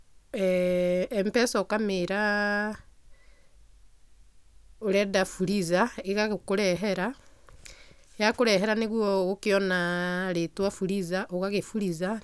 M-pesa ũkamĩra ũrenda fuliza, ĩgagĩkũrehera, yakũrehera nĩguo ũgũkĩona rĩtwa fuliza, ũgagĩfuliza.